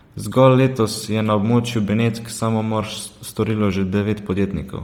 Zgolj letos je na območju Benetk samomor storilo že devet podjetnikov.